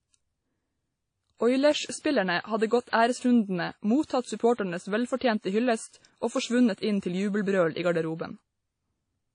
Oilers-spillerne hadde gått æresrundene, mottatt supporternes velfortjente hyllest og forsvunnet inn til jubelbrøl i garderoben.